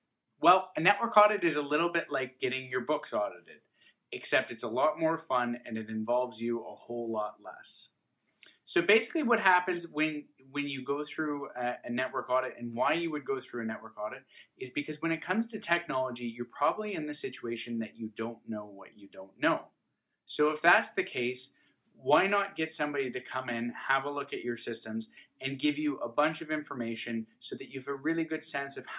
Well, a network audit is a little bit like getting your books audited, except it's a lot more fun and it involves you a whole lot less. So basically what happens when, when you go through a, a network audit and why you would go through a network audit is because when it comes to technology, you're probably in the situation that you don't know what you don't know. So if that's the case, why not get somebody to come in, have a look at your systems, and give you a bunch of information so that you have a really good sense of how